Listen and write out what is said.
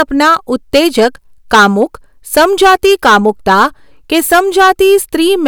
સપના ઉત્તેજક, કામુક, સમજાતિ કામુકતા કે સમજાતિ સ્ત્રી